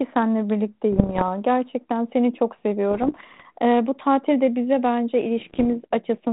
seninle birlikteyim ya. Gerçekten seni çok seviyorum. E, bu tatil de bize bence ilişkimiz açısından